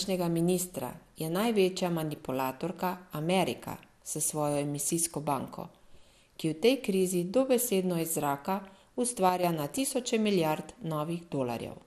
ministra je največja manipulatorka Amerika s svojo emisijsko banko, ki v tej krizi dobesedno iz zraka ustvarja na tisoče milijard novih dolarjev.